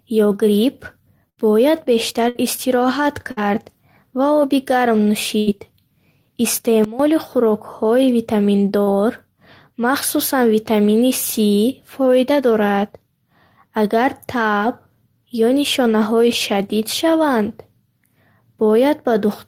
ё грипп бояд бештар истироҳат кард ва оби гарм нӯшид. Истеъмоли хӯрокҳои витаминдор, махсусан витамини Cи, фоида дорад. Агар таб ё нишонаҳо шадид шаванд, бояд ба